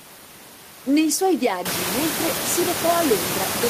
Nei suoi viaggi, inoltre, si recò a Londra dove